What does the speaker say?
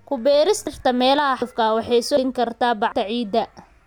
Ku beerista dhirta meelaha xaalufka ah waxay soo celin kartaa bacrinta ciidda.